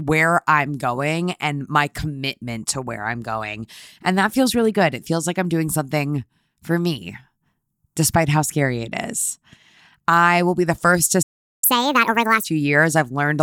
where I'm going and my commitment to where I'm going. And that feels really good. It feels like I'm doing something for me, despite how scary it is. I will be the first to say that over the last few years, I've learned